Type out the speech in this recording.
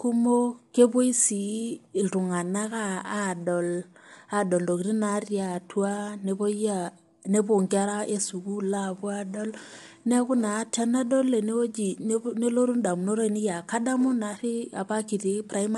kumok kepoi sii iltunganak aadol intotin natii atua, nepoi sii inkera esukuul aadol neeku naa tenadol enewoji nelotu indamunot ainei aa kadamu naari apa kitii